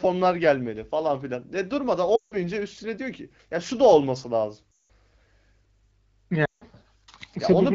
reformlar gelmeli falan filan. E, durmadan olmayınca üstüne diyor ki ya şu da olması lazım. Ya ya onu